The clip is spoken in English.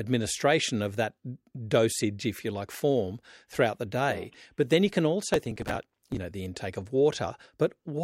administration of that dosage, if you like, form throughout the day. Mm-hmm. But then you can also think about, you know, the intake of water. But what